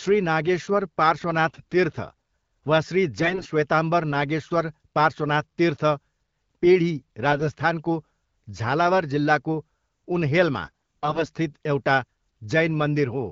श्री नागेश्वर पार्श्वनाथ तीर्थ वा श्री जैन श्वेताम्बर नागेश्वर पार्श्वनाथ तीर्थ पेढी राजस्थानको झालावार जिल्लाको उनहेलमा अवस्थित एउटा जैन मन्दिर हो।